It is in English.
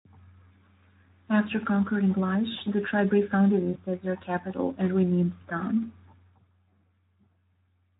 After conquering Laish, the tribe refounded it as their capital and renamed it Dan.